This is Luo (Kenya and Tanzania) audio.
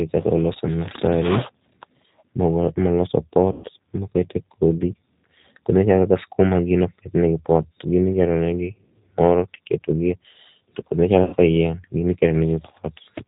gi kaka oloso masai moloso pot mokete kodhi .Kodhi kaka skuma gin gino, ok ket negi pot, gin igero negi gimoro tiketogie to machalo kaka yien gin iketonegi pot